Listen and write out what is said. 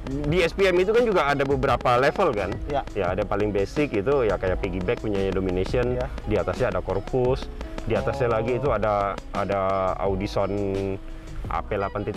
di SPM itu kan juga ada beberapa level kan ya, ya ada paling basic itu ya kayak piggyback punya domination ya. di atasnya ada corpus di atasnya oh. lagi itu ada ada audison AP